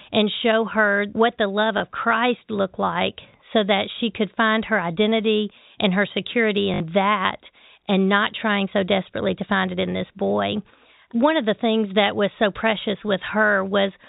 and show her what the love of Christ looked like so that she could find her identity and her security in that and not trying so desperately to find it in this boy one of the things that was so precious with her was